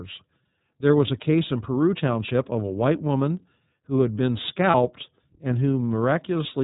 There was a case in Peru Township of a white woman who had been scalped and who miraculously